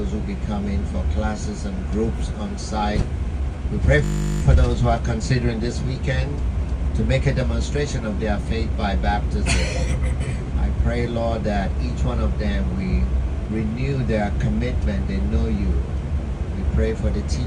who be coming for classes and groups on site We pray for those who are considering this weekend to make a demonstration of their faith by baptism. I pray, Lord, that each one of them we renew their commitment. They know you we pray for the teaching